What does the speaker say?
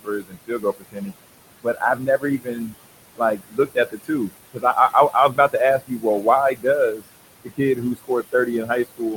jumpers and field goal percentage. But I've never even like looked at the two because I, I I was about to ask you, well, why does the kid who scores thirty in high school